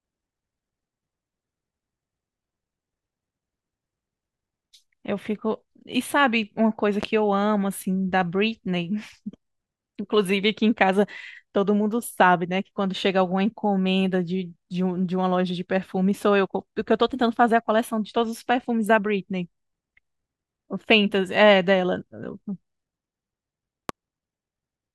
eu fico. E sabe uma coisa que eu amo, assim, da Britney? Inclusive, aqui em casa, todo mundo sabe, né, que quando chega alguma encomenda de, de, um- de uma loja de perfume, sou eu. co- Porque eu tô tentando fazer é a coleção de todos os perfumes da Britney. O Fentas, é, dela.